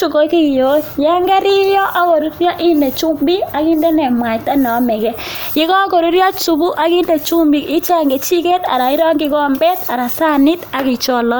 chuu kokiyoe, yoon keriyo ak korurio inde chumbik ak inde mwaita neomeke, yekokorurio supuu ak inde chumbik icheng kejiket aran irongyi kombet aran saniit ak icholol